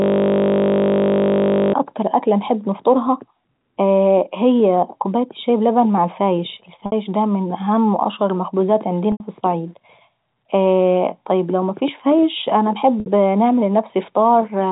اكتر اكلة انحب نفطرها هي الفايش. الفايش من اهم واشهر المخبوزات عندينا في الصعيد. لو مافيش فايش باعمل لنفسي فطار